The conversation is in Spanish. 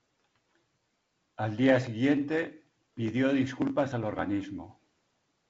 Al día siguiente, pidió disculpas al organismo.